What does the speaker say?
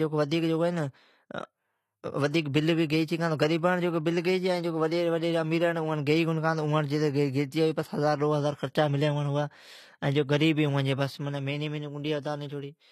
ھی۔ ائین ودھیک بل بھی گیئی چھی۔ غریبانٹھ بل گیئی چھی۔ ائین وڈیری ھی امیران اوانٹھ بل گیئی کونی چھی۔ ھزار ڈو ھزار اون خرچا ملی غریب ھی، اوان جیا